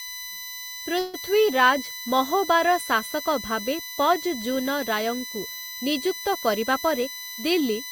ପୃଥ୍ୱୀରାଜ୍, ମହୋବାର ଶାଶକ ଭାବେ ପଜ୍‌ଜୁନ ରାୟଙ୍କୁ ନିଯୁକ୍ତ କରିବା ପରେ ଦିଲ୍ଲୀ